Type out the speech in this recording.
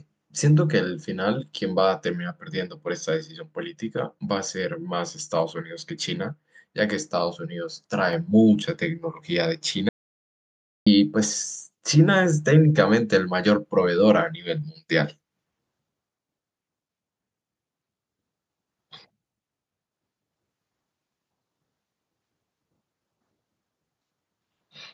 siento que al final quien va a terminar perdiendo por esta decisión política va a ser más Estados Unidos que China, ya que Estados Unidos trae mucha tecnología de China y pues China es técnicamente el mayor proveedor a nivel mundial.